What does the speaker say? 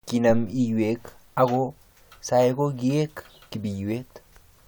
kinam iywek ako sai ko kikoek kibiiywet